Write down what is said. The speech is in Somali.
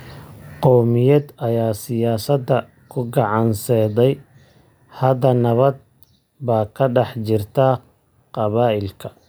Qowmiyad ayaa siyaasadda ku gacan saydhay. Hadda nabad baa ka dhex jirta qabaa�ilka.